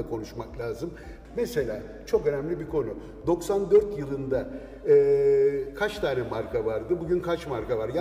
da konuşmak lazım. Mesela çok önemli bir konu. 94 yılında e, kaç tane marka vardı? Bugün kaç marka var?